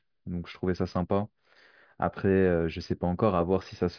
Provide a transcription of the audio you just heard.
donc je trouvais ça sympa. Après euh, je sais pas encore à voir si ça se